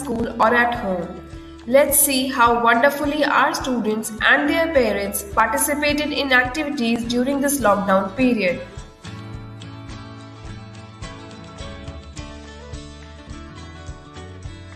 school or at home. Let's see how wonderfully our students and their parents participated in activities during this lockdown period.